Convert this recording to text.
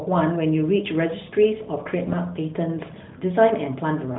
Juan when YOU REACH Registries of Trademarks Patents Designs and Plant